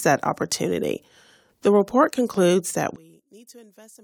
that opportunity. The report concludes that we need to invest in